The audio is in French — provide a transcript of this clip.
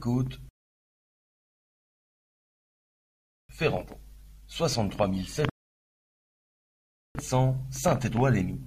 Côte Ferrandon, soixante-trois mille sept cents Saint-Éloy-les-Mines